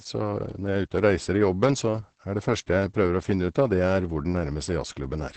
Så når jeg er ute og reiser i jobben så er det første jeg prøver å finne ut av, det er hvor den nærmeste jazzklubben er.